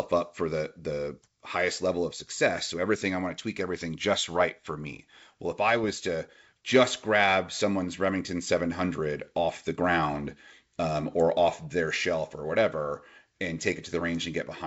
up for the the highest level of success. So everything I want to tweak everything just right for me. Well, if I was to just grab someone's Remington 700 off the ground um, or off their shelf or whatever and take it to the range and get behind